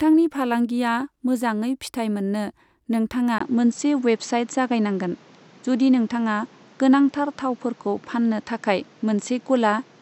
नोंथांनि फालांगिआ मोजाङै फिथाइ मोननो, नोंथाङा मोनसे वेबसाइट जागायनांगोन, जुदि नोंथाङा गोनांथार थावफोरखौ फाननो थाखाय मोनसे गला